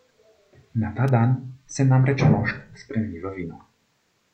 Na ta dan se namreč mošt spremeni v vino.